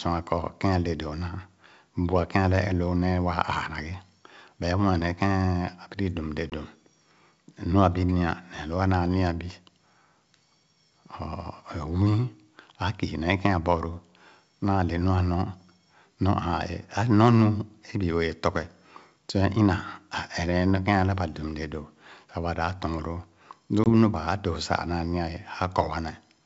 sua mue sua kɔ kēn a’le doo nam é bua kēn e’lo nééwa āānà ghe. Ba’e mue neh kēn abiri dum le dóó, neh nu abi nia, neh lóó anaa nia bi. So nwii, a’kii nee kēn abɔlōō, naale nu a’nɔ, a’nɔ aan éé, a’nɔ nu bi wēē ye tɔghe, sor é ina ā ɛp nee kēn alabà dum le dōō sah wa dāb tɔon loo. Lo nu baa dōō sah anaa ma ye a’kɔ wa neh